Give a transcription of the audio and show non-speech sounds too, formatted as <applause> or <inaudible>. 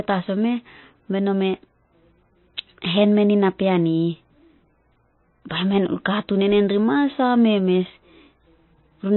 petas omeh, be no me hen menin napean i ih." <unintelligible> Katuun enen ri mas haome mes. Run